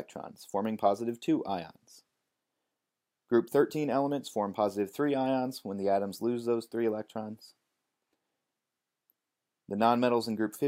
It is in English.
electrons, forming positive 2 ions. Group 13 elements form positive 3 ions when the atoms lose those 3 electrons. The nonmetals in group